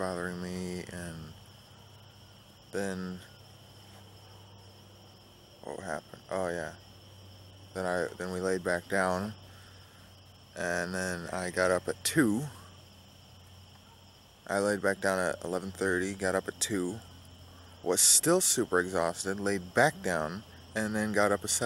bothering me, and then what happened? Oh yeah, then I then we laid back down, and then I got up at two. I laid back down at 11:30, got up at two, was still super exhausted, laid back down, and then got up at